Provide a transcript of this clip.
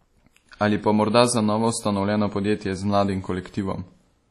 Ali pa morda za novoustanovljeno podjetje, z mladim kolektivom?